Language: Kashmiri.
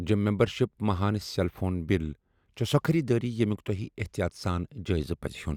جِم میمبرشِپ ، ماہانہٕ سیل فون بِل چھِ سو٘ خریدٲری ییمِیوٗك توہہِ احتیات سان جٲیزٕپزِ ہِیو٘ن۔